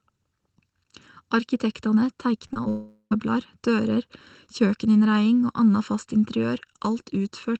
Arkitektane teikna møblar, dører, kjøkeninnreiing og anna fast interiør, alt utført